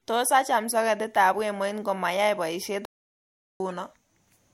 Tos acham soketitab wemoi ngomayae boishet nguno